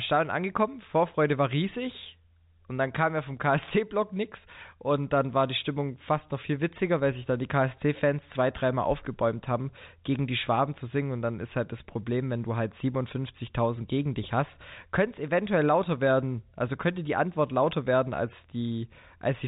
Stadion angekommen, Vorfreude war riesig. Und dann kam ja vom KSC-Block nix und dann war die Stimmung fast noch viel witziger, weil sich dann die KSC-Fans zwei, dreimal aufgebäumt haben, gegen die Schwaben zu singen und dann ist halt das Problem, wenn du halt 57.000 gegen dich hast, könnte es eventuell lauter werden, also könnte die Antwort lauter werden als die, als die